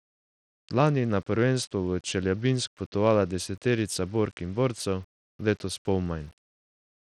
Lani je na prvenstvo v Čeljabinsk potovala deseterica bork in borcev, letos pol manj.